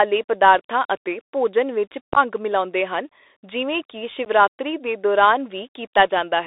ਵਾਲੇ ਪਦਾਰਥਾਂ ਅਤੇ ਭੋਜਨ ਵਿੱਚ ਭੰਗ ਮਿਲਾਉਂਦੇ ਹਨ, ਜਿਵੇਂ ਕੀ ਸ਼ਿਵਰਾਤਰੀ ਦੇ ਦੌਰਾਨ ਵੀ ਕੀਤਾ ਜਾਂਦਾ